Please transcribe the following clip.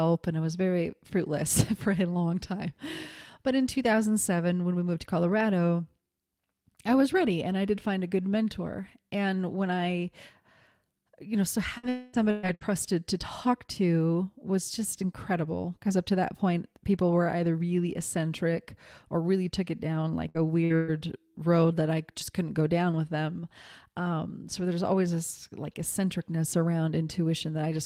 help, and it was very fruitless for a long time. But in 2007, when we moved to Colorado, I was ready and I did find a good mentor. And when I, you know, so having somebody I trusted to talk to was just incredible because up to that point, people were either really eccentric or really took it down like a weird road that I just couldn't go down with them. Um, so there's always this like eccentricness around intuition that I just